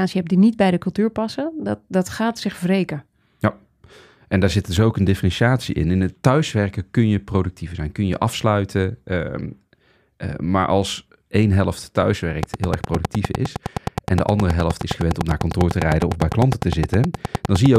hebt die niet bij de cultuur passen, dat, dat gaat zich wreken. En daar zit dus ook een differentiatie in. In het thuiswerken kun je productiever zijn, kun je afsluiten. Ehm, eh, maar als één helft thuiswerkt heel erg productief is, en de andere helft is gewend om naar kantoor te rijden of bij klanten te zitten, dan zie je